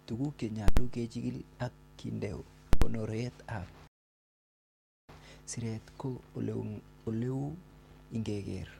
Tuguk che nyolu kechigil ak kinde konoret ab siret ko eleu ingekeer.